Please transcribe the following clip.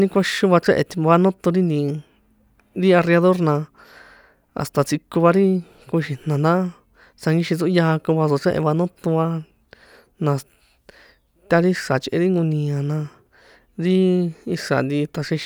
ṭánikuaxon va chréhe̱ va noṭon ri nti ti arriador na hasta tsꞌikon va ri koxi̱jna̱ ndá tsjankixin tsꞌoyákon va tsochréhe̱ va noton va na has, tari xra̱ chꞌe ri nko ni̱a na, ri ixra̱ nti ṭꞌaxrjexin